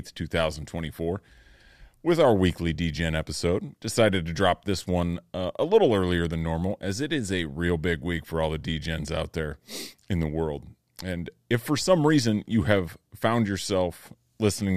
8th, 2024. With our weekly DGen episode, decided to drop this one uh, a little earlier than normal, as it is a real big week for all the DGens out there in the world. And if for some reason you have found yourself listening